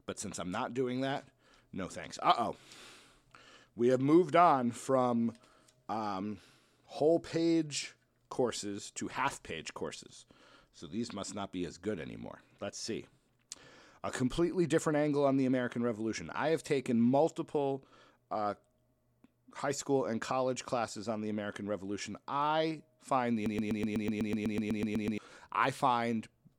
But since I'm not doing that, no thanks. Uh oh. We have moved on from um, whole page courses to half page courses. So these must not be as good anymore. Let's see. A completely different angle on the American Revolution. I have taken multiple uh, high school and college classes on the American Revolution. I find the I find